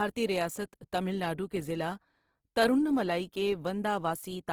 بھارتی ریاست تامل ناڈو کے ضلع ترووننملائی کے ونداواسی